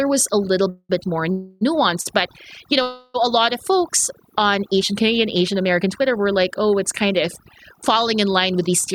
there was a little bit more nuance, but you know, a lot of folks on Asian Canadian, Asian American Twitter were like, oh, it's kind of falling in line with these